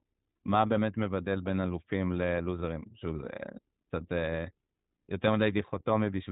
מה באמת מבדל בין אלופים ללוזרים. שוב, זה קצת יותר מדי דיכוטומי בשביל,